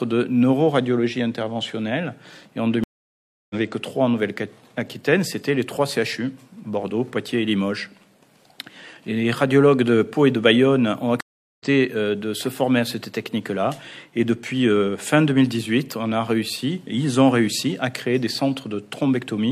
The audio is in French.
de neuroradiologie interventionnelle. Et en 2015, avait que trois en Nouvelle-Aquitaine. C'était les trois CHU, Bordeaux, Poitiers et Limoges les radiologues de Pau et de Bayonne ont accepté euh, de se former à cette technique-là. Et depuis euh, fin 2018, on a réussi, ils ont réussi à créer des centres de thrombectomie